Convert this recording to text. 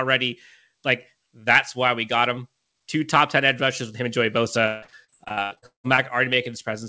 already, like that's why we got him. Two top 10 edge rushes with him and Joey Bosa. Uh, Khalil Mack already making his presence